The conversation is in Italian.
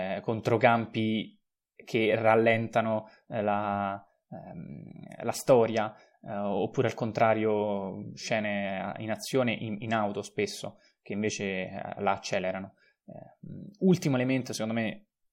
controcampi che rallentano eh, la, ehm, la storia, eh, oppure al contrario scene in azione in, in auto spesso, che invece eh, la accelerano. Eh, ultimo elemento, secondo me,